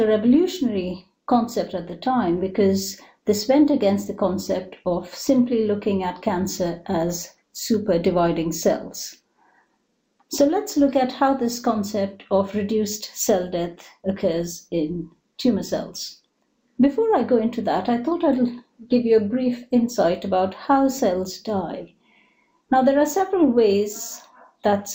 a revolutionary concept at the time because this went against the concept of simply looking at cancer as superdividing cells. So let's look at how this concept of reduced cell death occurs in tumor cells. Before I go into that, I thought I'd give you a brief insight about how cells die. Now, there are several ways that